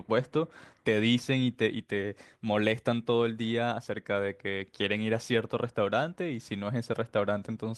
presupuesto, te dicen y te, y te molestan todo el día acerca de que quieren ir a cierto restaurante y si no es ese restaurante, entonces